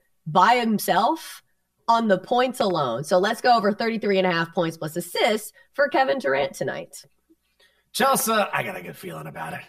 by himself on the points alone. So let's go over 33 and a half points plus assists for Kevin Durant tonight. Chelsea, I got a good feeling about it.